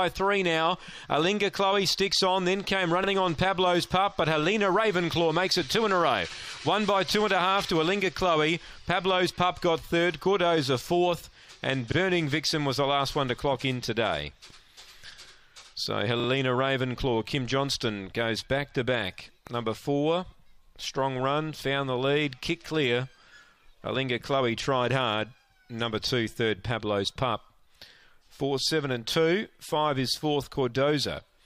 three now. Alinga Chloe sticks on, then came running on Pablo's Pup, but Helena Ravenclaw makes it two in a row. One by two and a half to Alinga Chloe. Pablo's Pup got third, Cordoza fourth, and Burning Vixen was the last one to clock in today. So Helena Ravenclaw, Kim Johnston goes back to back. Number four, strong run, found the lead, kick clear. Alinga Chloe tried hard. Number two, third, Pablo's Pup. Four, seven, and two. Five is fourth, Cordoza.